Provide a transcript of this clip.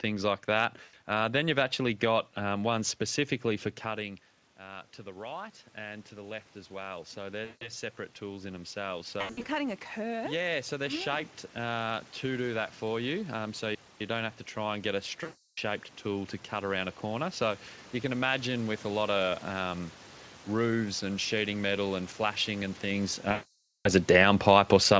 things like that. Uh, then you've actually got um, ones specifically for cutting. Uh, to the right and to the left as well. So they're, separate tools in themselves. So, As in cutting a curve? Yeah, so they're yeah. Mm. shaped uh, to do that for you. Um, so you don't have to try and get a straight shaped tool to cut around a corner. So you can imagine with a lot of. Um, roofs and sheeting metal and flashing and things. Um, always a downpipe or something